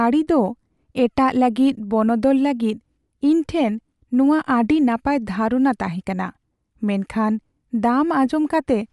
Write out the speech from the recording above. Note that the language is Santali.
ᱜᱟᱹᱰᱤ ᱫᱚ ᱮᱟᱴᱟᱜ ᱞᱟᱹᱜᱤᱫ ᱵᱚᱱᱚᱫᱚᱞ ᱞᱟᱹᱜᱤᱫ ᱤᱧ ᱴᱷᱮᱱ ᱱᱚᱶᱟ ᱟᱹᱰᱤ ᱱᱟᱯᱟᱭ ᱫᱷᱟᱨᱚᱱᱟ ᱛᱟᱦᱮᱸ ᱠᱟᱱᱟ, ᱢᱮᱱᱠᱷᱟᱱ ᱫᱟᱢ ᱟᱸᱡᱚᱢ ᱠᱟᱛᱮ,